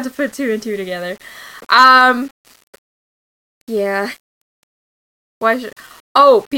to put two and two together. Um, yeah. Why should? Oh,